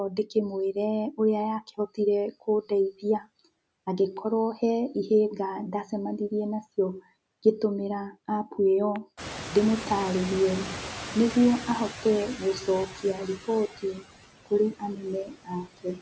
ndĩkĩmwĩre ũrĩa yakĩhotire kũndeithia. Angĩkorwo he ihĩnga ndacemanirie nacio ngĩtũmĩra apu ĩyo ndĩmũtarĩrie nĩguo ahote gũcokia riboti kũrĩ anene ake.